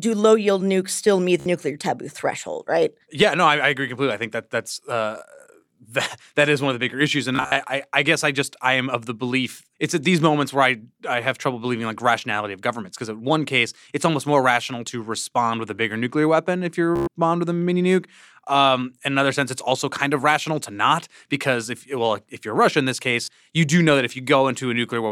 do low yield nukes still meet the nuclear taboo threshold? Right? Yeah, no, I, I agree completely. I think that that's. Uh that that is one of the bigger issues. And I, I, I guess I just I am of the belief it's at these moments where I I have trouble believing like rationality of governments because in one case it's almost more rational to respond with a bigger nuclear weapon if you're bombed with a mini nuke. Um, in another sense, it's also kind of rational to not because if well if you're Russia in this case, you do know that if you go into a nuclear war